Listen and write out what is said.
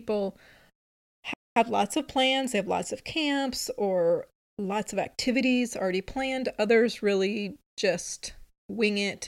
people have lots of plans, they have lots of camps or lots of activities already planned. Others really just wing it